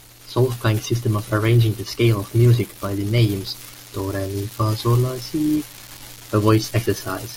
Solfaing system of arranging the scale of music by the names do, re, mi, fa, sol, la, si a voice exercise.